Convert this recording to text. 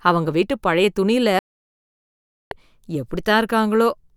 அவங்க வீட்டு பழைய துணில எப்படி தான் இருக்காங்களோ!